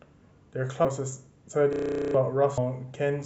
the class was study about Russel Wong Ken